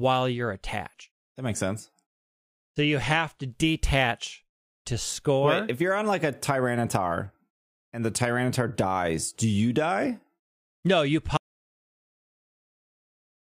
while you're attached. That makes sense. So you have to detach to score. Wait, if you're on like a Tyranitar and the Tyranitar dies, do you die? No, you pop